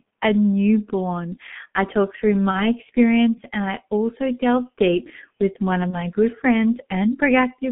a newborn. I talk through my experience and I also delve deep with one of my good friends and proactive